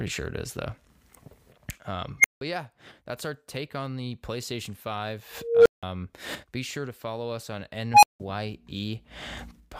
Pretty sure it is, though. Um, but yeah, that's our take on the PlayStation 5. Um, be sure to follow us on NYE